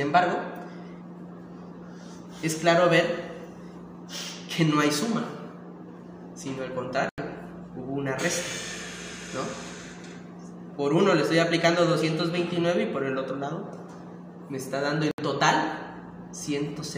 embargo, es claro ver que no hay suma, sino el contrario, hubo una resta, ¿no? Por uno le estoy aplicando 229 y por el otro lado me está dando en total 170.